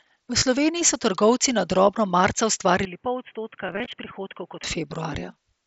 V Sloveniji so trgovci na drobno marca ustvarili pol odstotka več prihodkov kot februarja.